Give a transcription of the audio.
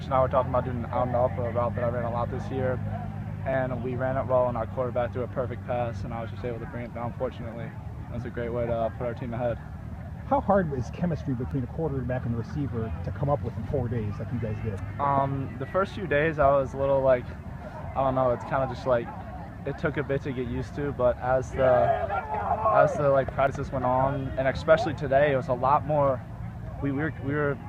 and I were talking about doing an out and up route that I ran a lot this year, and we ran it well, and our quarterback threw a perfect pass, and I was just able to bring it down. Fortunately, that was a great way to put our team ahead. How hard is chemistry between a quarterback and a receiver to come up with in four days, like you guys did? Um, the first few days, I was a little like I don't know. It's kind of just like it took a bit to get used to, but as the as the like practices went on, and especially today, it was a lot more. We, we were we were